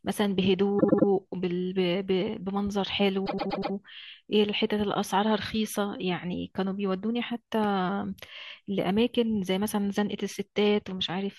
مثلا بهدوء بال... ب... ب... بمنظر حلو ايه الحتت اللي اسعارها رخيصة يعني كانوا بيودوني حتى لاماكن زي مثلا زنقة الستات ومش عارفة